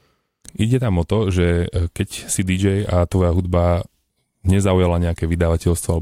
Ide tam o to, že e, keď si DJ a tvoja hudba nezaujala nejaké vydavateľstvo